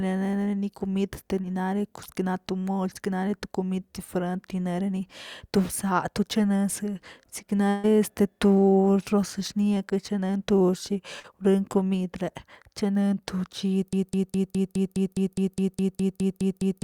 planare lni komid stanenare mosknato mols nare to komid de fot tinareni to sa to chenezə siknare to rosshniake nan to shii, ren komid chenen to chit